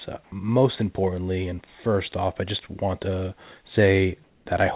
Uh, most importantly, and first off, I just want to say that I